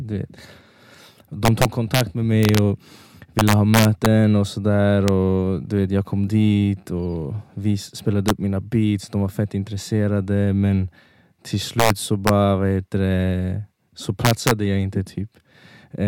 Du vet. De tog kontakt med mig och ville ha möten och sådär. jag kom dit och vi spelade upp mina beats, de var fett intresserade men till slut så bara, vad heter det, så platsade jag inte typ.